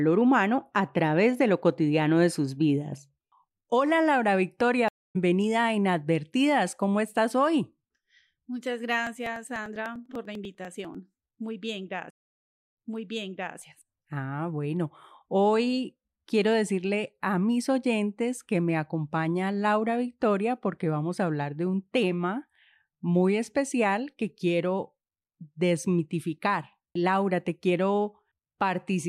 valor humano a través de lo cotidiano de sus vidas. Hola Laura Victoria, bienvenida a Inadvertidas, ¿cómo estás hoy? Muchas gracias, Sandra, por la invitación. Muy bien, gracias. Ah, bueno. Hoy quiero decirle a mis oyentes que me acompaña Laura Victoria porque vamos a hablar de un tema muy especial que quiero desmitificar. Laura, te quiero participar